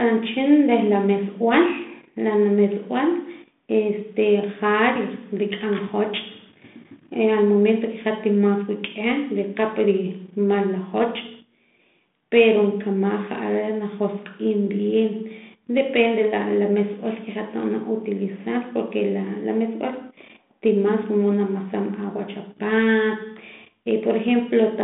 cha wehchin reh la meesb'al la meesb'al este jaa nrik'am joch' al momento ke hat timeswa k'ieh nriqap nrimal la joch' pero nkamaj ja'ar reh najosq'iim bien depende reh la mesb'al ke hat nab'anam utilizar porke la mesb'al timas wula mood namasam wach apaat por ejemplo taq